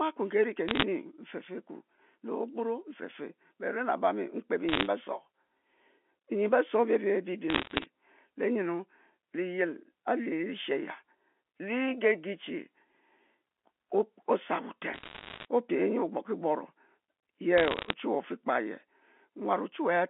nwakuen ke'ri kenining o'fefeku, le ogburo ofefe beren aba'mi mkpe biyin besor, binyien beso ebiebi be nkpe, le nyenu? Liyel ali lieshe aya, ligege tche osa-wu tem opie ogbor kigboro, ye ochuwe ofikpa aye, nwan ochuwe